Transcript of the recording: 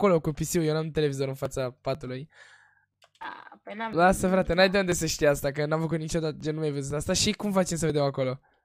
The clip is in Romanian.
acolo cu PC-ul. Eu n-am televizor în fața patului. Ah, Păi n-am... Lasă, frate, n-ai de unde să știi asta, că n-am făcut niciodată, gen nu mi-ai văzut asta. Și cum facem să vedem acolo?